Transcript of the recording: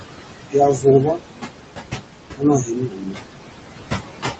Yazuḃõ onahẽ níĥuo.